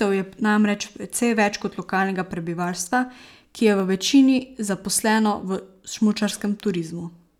je namreč precej več kot lokalnega prebivalstva, ki je v večini zaposleno v smučarskem turizmu.